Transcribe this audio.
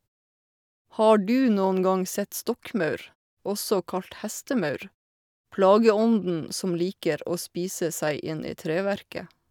Har du noen gang sett stokkmaur, også kalt hestemaur, plageånden som liker å spise seg inn i treverket?